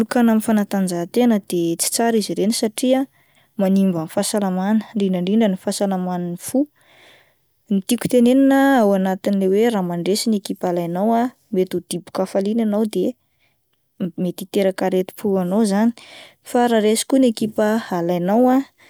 filokana amin'ny fanatanjahantena dia tsy tsara izy ireny ah fa manimba ny fahasalamana indrindra indrindra ny fahasalaman'ny fo, ny tiko tenenina ao anatin'le hoe raha mandresy ny ekipa alainao ah mety ho diboka hafaliana ianao de me- mety hiteraka aretim-po ho anao izany, fa raha resy koa ny ekipa alainao ah